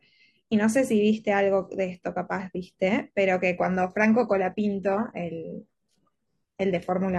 Y no sé si viste algo de esto, capaz viste, pero que cuando Franco Colapinto, el, el de Fórmula